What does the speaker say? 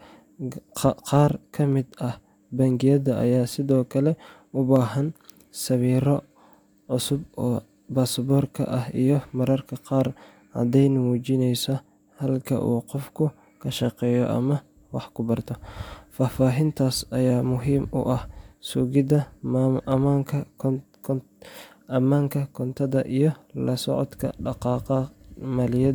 Qaar ka mid ah bangiyada ayaa sidoo kale u baahan sawir cusub oo baasaboorka ah iyo mararka qaar caddayn muujinaysa halka uu qofku ka shaqeeyo ama wax ku barto. Faahfaahintaas ayaa muhiim u ah sugidda ammaanka koontada iyo la socodka dhaqdhaqaaqa maaliyadeed